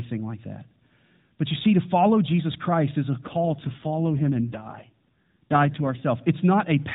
anything like that. But you see, to follow Jesus Christ is a call to follow him and die, die to ourselves. It's not a